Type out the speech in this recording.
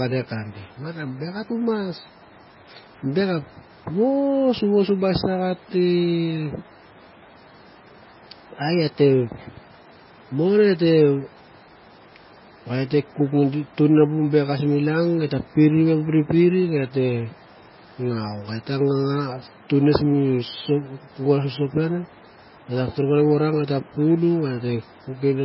kambi beka tumas beka tumas bek ruk ngan bu bek simi long et ta turnut simikava sospen kore kore vara at ta pul et ta kuk ngan